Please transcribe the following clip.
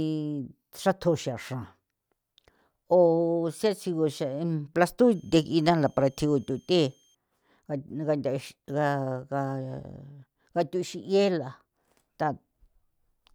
sathuxraxa o sea siguxan em plasto the ngigala para tsiu thuthe na ga gantha ga ga gathu xi'iela thathithun